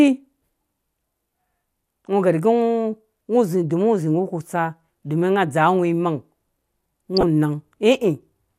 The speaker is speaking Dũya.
gor- gɛ ngɔzĩ domin ngɔ zi nu ka tsa domin nga dzaa ngɔ imang ngɔ nang, ĩ ĩ